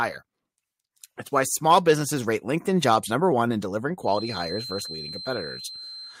hire. That's why small businesses rate LinkedIn Jobs number one in delivering quality hires versus leading competitors.